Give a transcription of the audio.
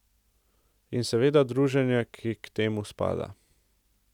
In seveda druženje, ki k temu spada.